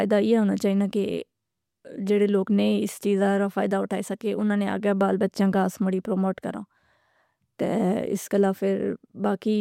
فائدہ ایہ ہونا چائینا کہ جڑے لوگ نئے اس چیزا رہ فائدہ اٹھائے سکے اناں نے آگے بال بچیاں کا اس مڑی پروموٹ کراں۔ تے اس کلہ فر باقی